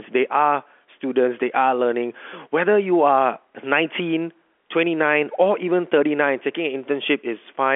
they are students, they are learning. Whether you are 19, 29, or even 39, taking an internship is fine